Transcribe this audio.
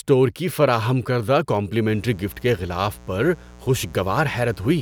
Store کی فراہم کردہ کمپلیمنٹری گفٹ کے غلاف پر خوشگوار حیرت ہوئی۔